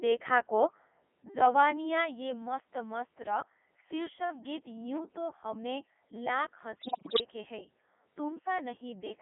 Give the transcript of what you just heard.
देखाको 'जवानियाँ ये मस्त मस्त' र शीर्षक गीत 'युँ तो हमने लाख हँसी देखे हैं, तुमसा नहीं देखा'